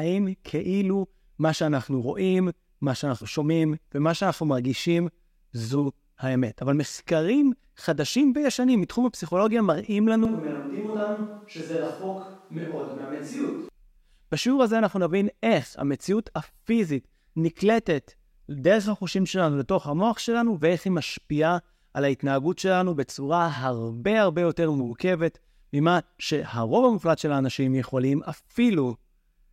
חיים כאילו מה שאנחנו רואים, מה שאנחנו שומעים ומה שאנחנו מרגישים זו האמת. אבל מחקרים חדשים וישנים מתחום הפסיכולוגיה מראים לנו ומלמדים אותנו שזה רחוק מאוד מהמציאות. בשיעור הזה אנחנו נבין איך המציאות הפיזית נקלטת דרך החושים שלנו לתוך המוח שלנו ואיך היא משפיעה על ההתנהגות שלנו בצורה הרבה הרבה יותר מורכבת ממה שהרוב המוחלט של האנשים יכולים אפילו